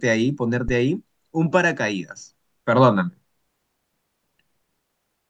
ahí, ponerte ahí? Un paracaídas. Perdóname.